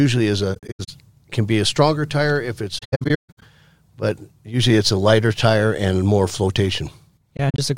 usually is a is can be a stronger tire if it's heavier, but usually it's a lighter tire and more flotation. Yeah, and just a